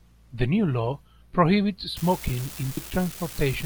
The new law prohibits smoking in public transportation